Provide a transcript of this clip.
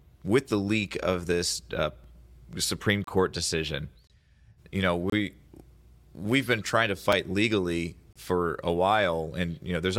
with the leak of this uh, Supreme Court decision, you know, we, we've been trying to fight legally for a while and you know there's